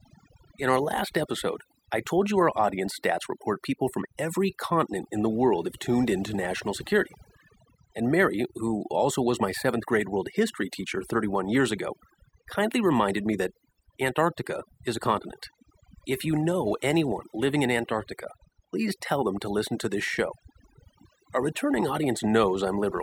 In our last episode, I told you our audience stats report people from every continent in the world have tuned into national security. And Mary, who also was my seventh grade world history teacher 31 years ago, kindly reminded me that Antarctica is a continent. If you know anyone living in Antarctica, please tell them to listen to this show. Our returning audience knows I'm liberal,